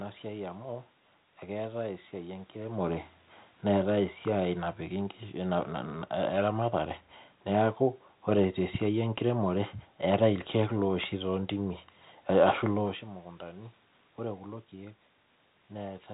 enasiai amu, ekeetae esiai enkiremore, neetae esiai napiki eramatare, neeku ore tesiai enkiremore, eetae irkeek lowoshi tontimi. Ashu lowoshi mukuntani, ore kulo keek neetae